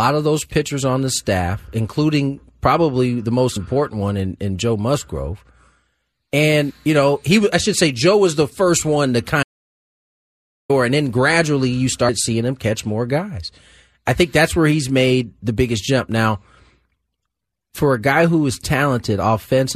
lot of those pitchers on the staff, including probably the most important one in, in Joe Musgrove. And, you know, he I should say Joe was the first one to kind door. And then gradually you started seeing him catch more guys. I think that's where he's made the biggest jump. Now, for a guy who is talented offensively,